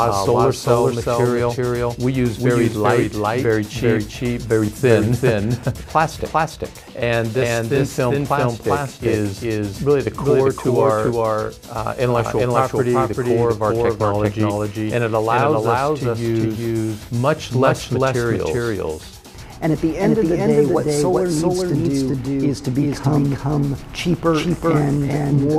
uh, a lot of solar cell material. We use very light, very cheap, very thin plastic. And this thin film plastic is really the core to our uh, intellectual property, the core of our technology, and it allows us to use much less materials. And at the end of the day, what solar needs to do is to become cheaper and